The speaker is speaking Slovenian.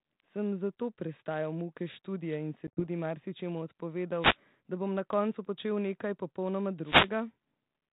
Sem zato prestajal muke študija in se tudi marsičemu odpovedal, da bom na koncu počel nekaj popolnoma drugega?